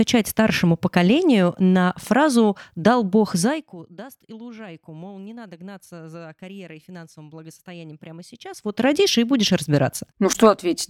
отвечать старшему поколению на фразу «дал бог зайку, даст и лужайку», мол, не надо гнаться за карьерой и финансовым благосостоянием прямо сейчас, вот родишь и будешь разбираться. Ну что ответить?